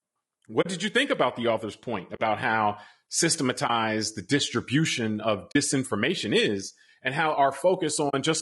what did you think about the author's point about how systematized the distribution of disinformation is and how our focus on just